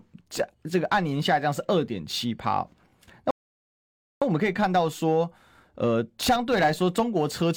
这这个按年下降是二点七趴。那我们可以看到说，呃，相对来说中国车